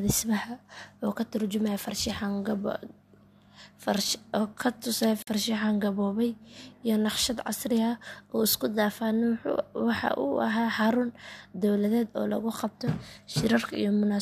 dhismaha oo ka turjumaya farshaxan gaboobay iyo naqshad casri ah oo isku dhafan waxa uu ahaa xarun dowladeed oo lagu qabto shirarka iyo